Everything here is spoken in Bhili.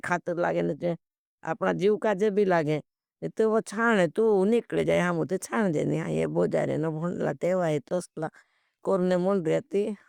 खातर लागेन जे आपना जीव काजे भी लागे।